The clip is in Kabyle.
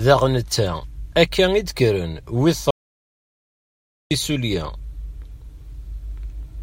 Daɣ netta akka i d-kkren wid tissulya.